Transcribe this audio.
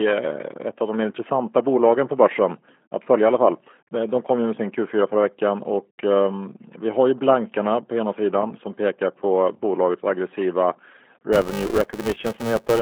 eh, ett av de mer intressanta bolagen på börsen att följa i alla fall. De kom ju med sin Q4 förra veckan och ehm, vi har ju blankarna på ena sidan som pekar på bolagets aggressiva Revenue Recognition som det heter.